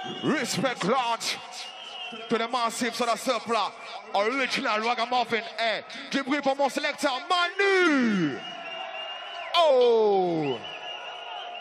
Respect large. to the massive sort of surplus. Original ragamuffin, eh? Drip grip on my selector, Manu! Oh!